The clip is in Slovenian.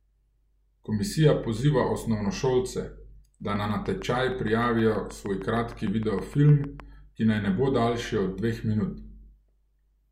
Komisija poziva osnovnošolce, da na natečaj prijavijo svoj kratki video film, ki naj ne bo daljši od dveh minut.